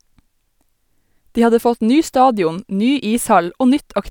De hadde fått ny stadion, ny ishall og nytt